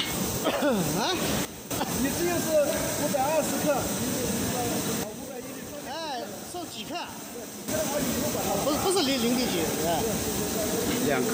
啊？你这又是五百二十克，还是五百一的重？哎，重几克？不是不是零零点几，两